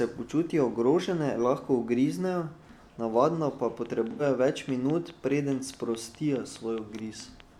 počutijo ogrožene, lahko ugriznejo, navadno pa potrebujejo več minut, preden sprostijo svoj ugriz.